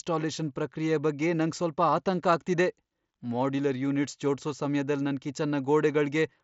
Installation ಪ್ರಕ್ರಿಯೆಯ ಬಗ್ಗೆ ನಂಗ್ ಸ್ವಲ್ಪ ಆತಂಕ ಆಗ್ತಿದೆ. ಮಾಡ್ಯುಲರ್ ಯೂನಿಟ್ಸ್ ಜೋಡ್ಸೋ ಸಮ್ಯದಲ್ ನನ್ ಕಿಚನ್ನ ಗೋಡೆಗಳ್ಗೆ